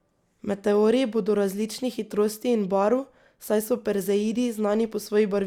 Meteorji bodo različnih hitrosti in barv, saj so perzeidi znani po svoji